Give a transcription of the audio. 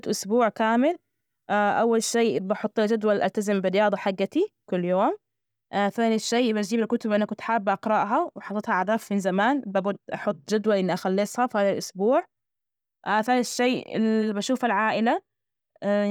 أسبوع كامل، أول شي بحط جدول ألتزم بالرياضة، حجتي كل يوم، ثاني شيء بجيب الكتب ال كنت حابة أقرأها وحطتها على رف من زمان، أحط جدول إني أخليها في هذا الأسبوع، ثالث شي إنى بشوفه العائلة،